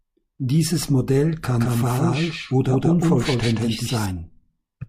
Dieses Modell kann falsch oder unvollständig sein.